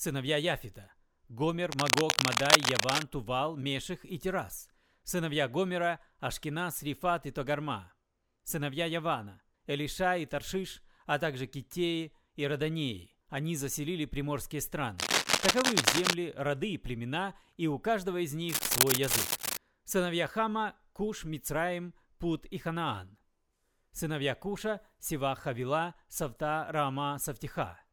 сыновья Яфита – Гомер, Магог, Мадай, Яван, Тувал, Меших и Терас. Сыновья Гомера – Ашкинас, Рифат и Тогарма. Сыновья Явана – Элиша и Таршиш, а также Китеи и Родонеи. Они заселили приморские страны. Таковы их земли, роды и племена, и у каждого из них свой язык. Сыновья Хама – Куш, Мицраим, Пут и Ханаан. Сыновья Куша – Сива, Хавила, Савта, Рама, Савтиха.